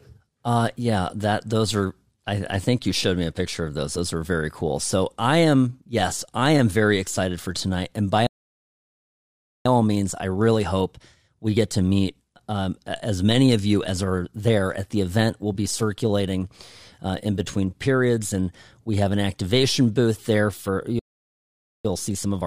Uh, yeah, that those are. I, I think you showed me a picture of those. Those are very cool. So I am, yes, I am very excited for tonight. And by all means, I really hope we get to meet um, as many of you as are there at the event. We'll be circulating uh, in between periods. And we have an activation booth there for you'll see some of our